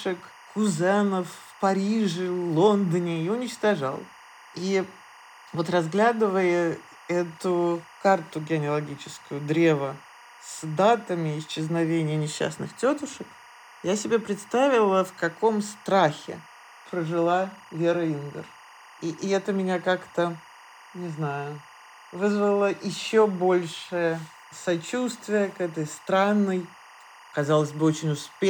кузенов в Париже, Лондоне и уничтожал. И вот разглядывая эту карту генеалогическую, древо с датами исчезновения несчастных тетушек, я себе представила, в каком страхе прожила Вера Ингер. И, и это меня как-то, не знаю, вызвало еще больше сочувствия к этой странной, казалось бы, очень